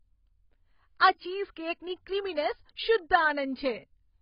આ ચીઝકેકની ક્રીમીનેસ શુદ્ધ આનંદ છે.